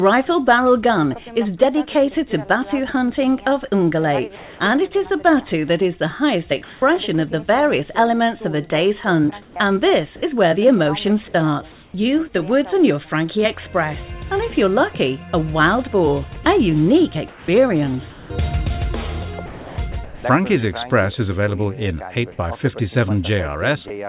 rifle barrel gun is dedicated to battue hunting of ungulates, and it is the battue that is the highest expression of the various elements of a day's hunt. And this is where the emotion starts. You, the woods, and your Franchi Xpress. And if you're lucky, a wild boar. A unique experience. Franchi's Xpress is available in 8x57 JRS,